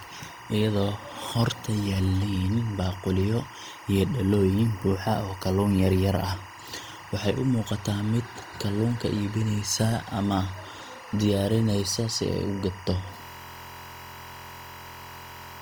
iyadoo horta yaalliin baaquliyo iyo dhalooyin buuxa oo kalluun yar yar ah. Waxay u muuqataa mid kalluunka iibinaysa ama diyaarinaysa si ay u gadto.